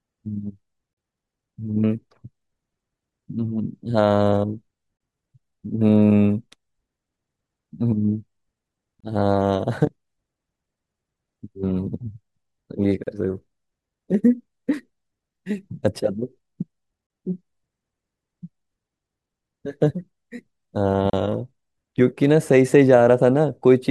हम्म, हम्म, हम्म, हाँ हम्म हम्म, हाँ हम्म, ये कर सकते हो अच्छा तो हाँ क्योंकि ना सही सही जा रहा था ना कोई चीज